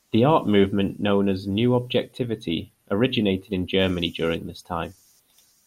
The art movement known as New Objectivity originated in Germany during this time.